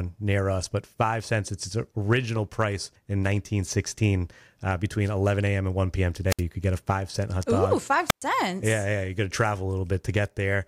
one near us, but five cents. It's its original price in 1916. Uh, between 11 a.m. and 1 p.m. today, you could get a five cent hot dog. Ooh, five cents. Yeah, yeah. You got to travel a little bit to get there.